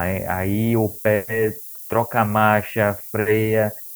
Aí, aí o pé troca a marcha, freia,